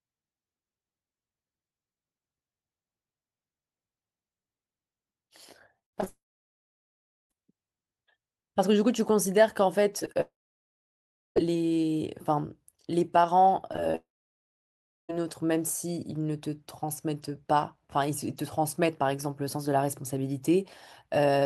Parce parce que du coup, tu considères qu'en fait, les, enfin, les parents, euh, d'une autre, même si ils ne te transmettent pas, enfin, ils se- ils te transmettent, par exemple, le sens de la responsabilité, euh,